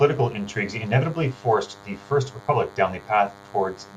political intrigues inevitably forced the first Republic down the path towards